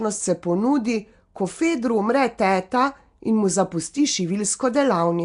se ponudi, ko Fedru umre teta in mu zapusti šiviljsko delavnico.